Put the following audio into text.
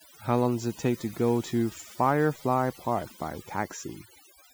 how long does it take to go to Firefly Park by taxi